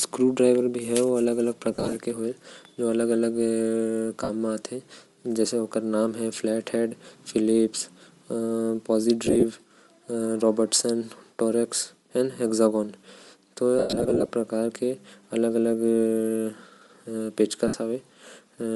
जो होते ओ अलग अलग प्रकार के होएल। जो अलग अलग काम म आते जैसे ओकर नाम है। Flathead, Phillips, Robertson. ये अलग अलग प्रकार के पेचकस हे